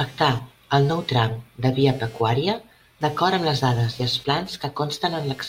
Afectar el nou tram de via pecuària d'acord amb les dades i els plans que consten en